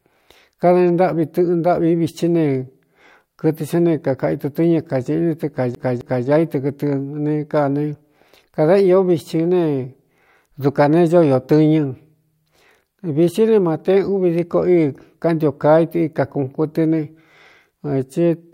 kadani ntâꞌvi tɨꞌɨ ntâꞌvi vithí ne kɨtɨ sá ne kakaꞌi tutɨñɨ kañeꞌín ne tɨ kaña í tɨ kɨtɨ ne kane kādā īó vitsi ne dukā ne ñó iō tɨñɨ vītsí ne maté úvi díko íi kantioca í tɨ i kakuꞌun kuutɨ ne tí